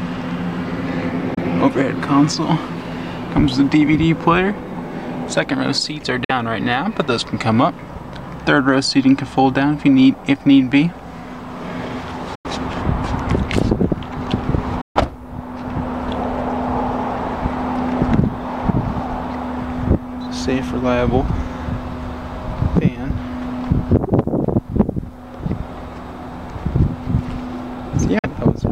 Overhead console. Comes with a DVD player. Second row seats are down right now, but those can come up third row seating can fold down if you need if need be. Safe, reliable van. So yeah, that was our